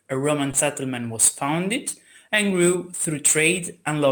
a Roman settlement was founded and grew through trade and